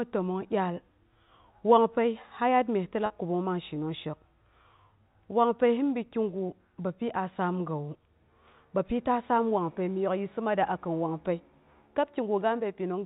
təmong dyaal, wangpəi ha yaar myes tɨ lak təmong man shinung shok. Wangpəi shin bi kigu bapyi a saamgawu. Bapyi ta saam wangpəi, mi yok yissɨmassa a kin wangpəi. kab kigu ga bəi pinungnga